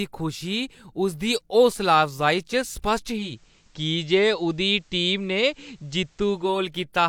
दी खुशी उसदी हौसलाअफजाई च स्पश्ट ही की जे उʼदी टीम ने जेत्तु गोल कीता